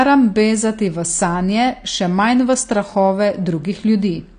maram bezati v sanje, še manj v strahove drugih ljudi.